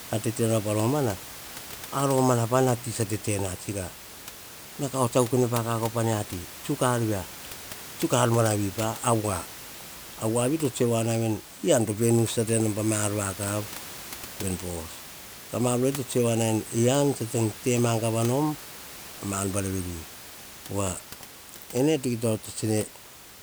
Na tete nora pa romana a romana a ti tsa tete na tsi ka na ka hots akuk pa kakau pa nia ti, tsuk, a ar buanavi pa. A woa to tsoe wana veni, eyian to pe nusata nom pa ma ar vakav ven po os. Ka ma ar buar veri to tsoe wa nor veni, pova ene to kita onoto